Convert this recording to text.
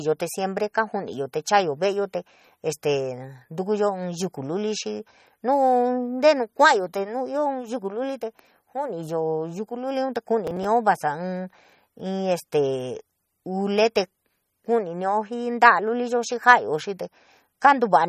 te siempre kaajuniyo, te chaayo ve’eyo te este ntukuyo ínn yuku luli, xii nuu nteny kuwyi te nuu ioo ínn yuku luli te ju’uniyi yuku luliun tee ju’uninio vasa, ínn este ule te ku’uninio jii nta’a lulio, xii ja’ayo xii kantuvanio